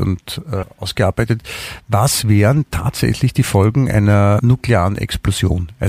und äh, ausgearbeitet, was wären tatsächlich die Folgen einer nuklearen Explosion?